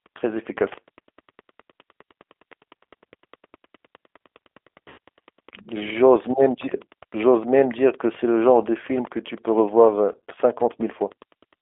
très efficace. J'ose même dire, j'ose même dire que c'est le genre de film que tu peux revoir euh, 50 000 fois.